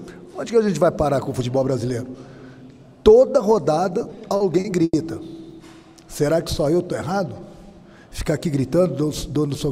onde que a gente vai parar com o futebol brasileiro? Toda rodada alguém grita. Será que só eu estou errado? Ficar aqui gritando, dando soco